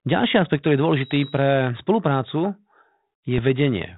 Ďalší aspekt, ktorý je dôležitý pre spoluprácu, je vedenie.